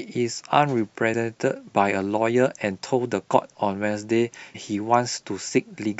is unrepresented by a lawyer and told the court on Wednesday he wants to seek legal